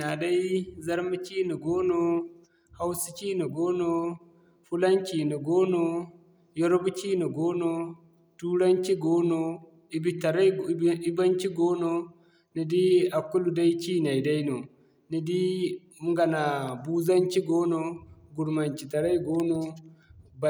day Zarma ciine goono, Hausa ciine goono, Fulaŋ ciine goono, Yoruba ciine goono, Turanci goono, Ibo-taray, Ibonci goono ni di a kulu day ciinay dayno. Ni di ɲga nooya Buzanci goono, Gurmanci-taray goono,